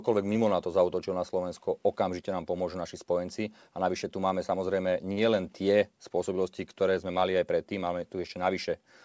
kdokoľvek mimo na to zautočil na Slovensko, okamžite nám pomôžu naši spojenci. A navyše tu máme samozrejme nielen tie spôsobilosti, ktoré sme mali aj predtým, máme tu ešte navyše eh,